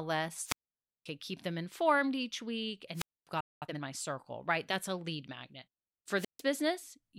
list, could keep them informed each week. And got them in my circle, right? That's a lead magnet. For business,